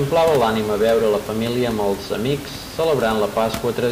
eixamplava l'ànima veure la família amb els amics celebrant la Pasqua